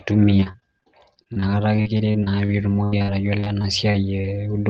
aitumia nakata akr kiret pitumoki atayiolo enasiai